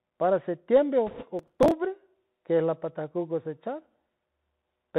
para septiembre a octubre quejlaj pactajgu cosechar